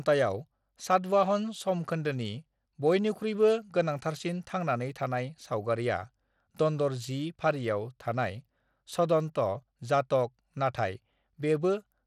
"अजन्तायाव सातवाहन समखोन्दोनि बयनिख्रुइबो गोनांथारसिन थांनानै थानाय सावगारिआ दन्दर 10 फारिआव थानाय छदन्त जातक, नाथाय बेबो